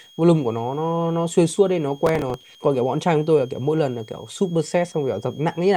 volume của nó nó nó xuyên suốt đi nó quen rồi còn kiểu bọn trai chúng tôi là kiểu mỗi lần là kiểu superset xong kiểu tập nặng như